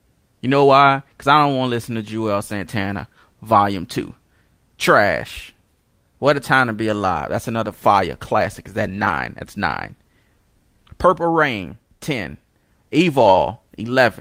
You know why? Cause I don't want to listen to Joel Santana Volume Two. Trash. What a time to be alive. That's another fire classic. Is that nine? That's nine. Purple Reign ten. Evol eleven.